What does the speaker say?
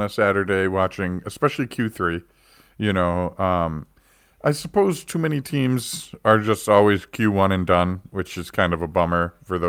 a Saturday watching, especially Q3. You know, um, I suppose too many teams are just always Q1 and done, which is kind of a bummer for